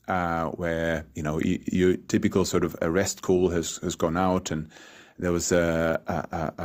uh, where, you know, y- your typical sort of arrest call has, has gone out and there was a,